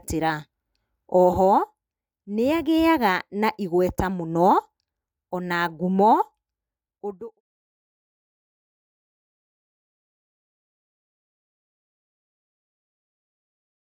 O ho nĩagĩyaga na igweta mũno ona ngumo ũndũ ũrĩa ũtũmaga andũ kwenda kũmũmenya makĩria, na koguo